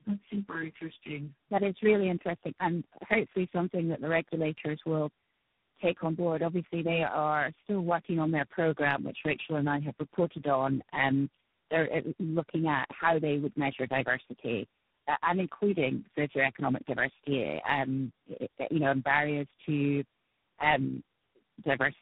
that's super interesting that is really interesting and hopefully something that the regulators will take on board. Obviously, they are still working on their program, which Rachel and I have reported on. Um, they're uh, looking at how they would measure diversity uh, and including socioeconomic diversity, um, you know, and barriers to um, diversity